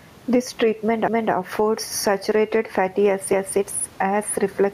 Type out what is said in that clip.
This treatment affords saturated fatty acids, as reflected